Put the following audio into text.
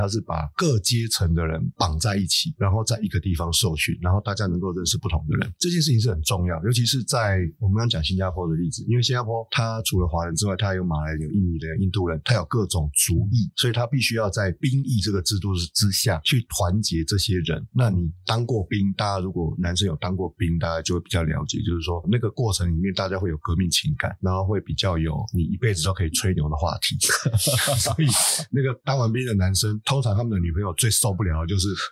它是把各阶层的人绑在一起，然后在一个地方受训，然后大家能够认识不同的人，这件事情是很重要，尤其是在我们刚讲新加坡的例子，因为新加坡它。他除了华人之外，他有马来人、印尼人、印度人，他有各种族裔，所以他必须要在兵役这个制度之下去团结这些人。那你当过兵，大家如果男生有当过兵，大家就会比较了解，就是说那个过程里面大家会有革命情感，然后会比较有你一辈子都可以吹牛的话题。所以那个当完兵的男生，通常他们的女朋友最受不了的就是